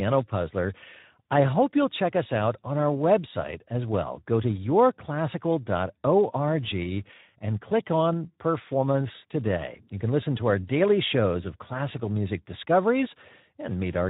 Piano Puzzler. I hope you'll check us out on our website as well. Go to yourclassical.org and click on Performance Today. You can listen to our daily shows of classical music discoveries and meet our